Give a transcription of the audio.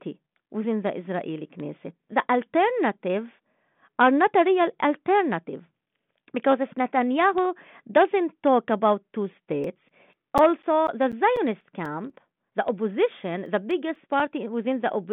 within the Israeli Knesset. The alternative are not a real alternative. Because if Netanyahu doesn't talk about two states, also the Zionist camp the opposition, the biggest party within the